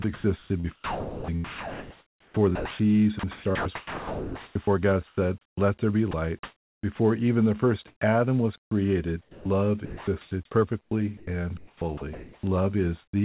existed before all things were made, before the seas and the stars were formed, before God said, Let there be light, before even the first Adam was created, love existed perfectly and fully. Love is the